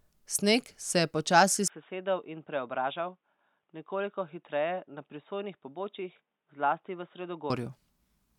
Sneg se je počasi sesedal in preobražal, nekoliko hitreje na prisojnih pobočjih, zlasti v sredogorju.